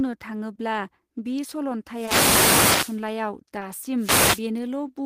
थाङोब्ला बी सलन्थाइया बर थुनलाइयाव दासिम बेनोल